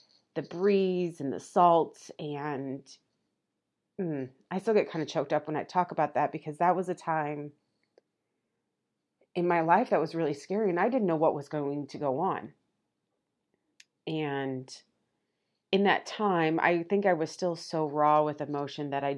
the breeze and the salt and mm, I still get kind of choked up when I talk about that because that was a time in my life that was really scary and I didn't know what was going to go on. And in that time, I think I was still so raw with emotion that I